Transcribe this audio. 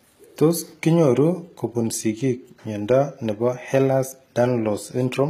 Tos kinyoru kobun sigiik mnyondo nebo Ehlers Danlos syndrome